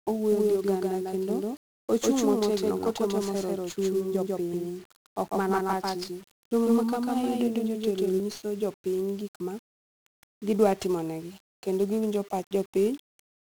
owuoyo gi oganda kendo ochung' motegno kotemo sero chuny jopiny ok mana pachgi. Romo ma kamae iyudo ni jotelo nyiso jopiny gik ma gidwa timonegi, kendo giwinjo pach jopiny,